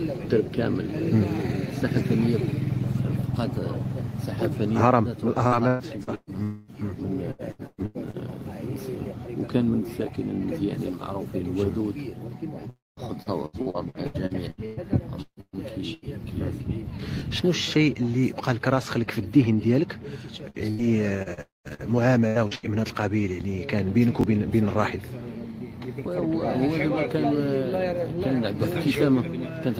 الدرب كامل الساحه الفنيه قد سحفني هرم من الاهرامات صح من وكان من الساكنه المزيانين المعروفين الودود ياخذ صور مع الجميع عمرو كان كي شنو الشيء اللي بقى لك راسخ لك في الذهن ديالك يعني آه، معامله وشيء من هذا القبيل يعني كان بينك وبين بين الراحل هو يعني كان كان عنده ابتسامه كانت عنده